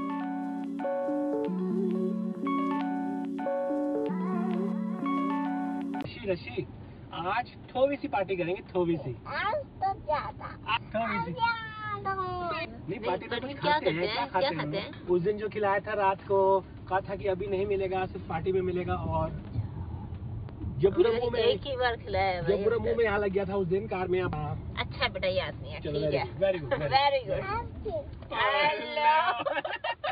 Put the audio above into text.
रशी आज थोड़ी सी पार्टी करेंगे थोड़ी सी आज तो ज्यादा थोड़ी सी नहीं पार्टी में तो कुछ खाते हैं क्या खाते हैं उस दिन जो खिलाया था रात को कहा था कि अभी नहीं मिलेगा सिर्फ पार्टी में मिलेगा और जो पूरा मुंह में एक ही बार खिलाया जो पूरा मुंह में यहाँ लग गया था उस दिन कार में अच्छा बेटा याद नहीं है ठीक है very good very good hello